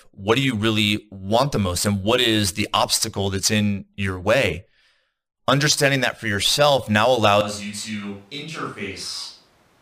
What do you really want the most? And what is the obstacle that's in your way? Understanding that for yourself now allows you to interface